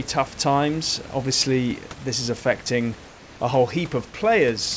tough times. Obviously, this is affecting a whole heap of players,